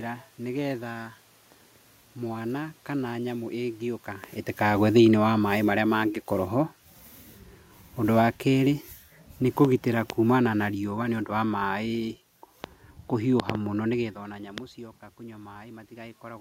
nĩgetha mwana kana nyamũ ĩngĩũka ĩtĩkagũe thĩiniĩ wa maĩ marĩa mangĩkorwo ho. Ũndũ wa keerĩ, nĩ kũgitĩra kumana na riũa nĩ ũndũ wa maĩ kũhiũha mũno nĩgetha ona nyamũ cioka kũnyua maĩ matigagĩkoragwo